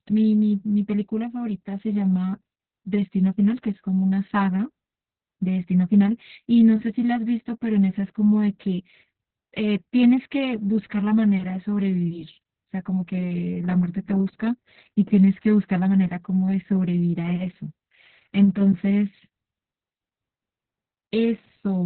mi, mi, mi película favorita se llama Destino Final, que es como una saga. de Destino Final. Y no sé si la has visto, pero en esa es como de que eh, tienes que buscar la manera de sobrevivir. O sea, como que la muerte te busca y tienes que buscar la manera como de sobrevivir a eso. Entonces, eso.